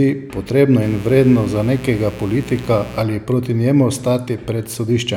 potrebno in vredno za nekega politika ali proti njemu stati pred sodiščem?